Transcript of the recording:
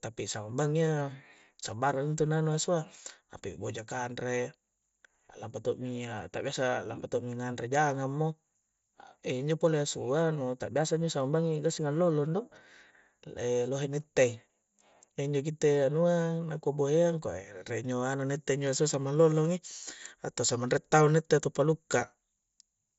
tapi samang' banging' iya sambarang intu' nu anu asua' tapi hoja' kanre', a' lampa to' mi a ta'biasa lampa to' mi nganre' jangang'mo, e' injo' pole asua' nu' ta' biasa injo' sa'banging' gassing' allollong' do', e' lohe na itte', injo' gitte' anua' nakukuheang', ko'e rie' injo' anu na itte' injo' sosso'mallolongi, atau samang' re' tau' na itte' atau palukka'